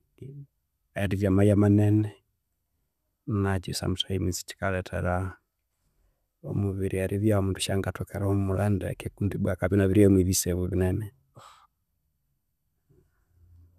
erirya amaya nakyu sometimes kikalhethera omubiri eribya omundu esya ngathoka erihumulha ndeke kundi ibwa akabya enabiribya mwe bisabu binene.